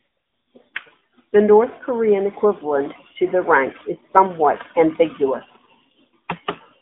The North Korean equivalent to the rank is somewhat ambiguous.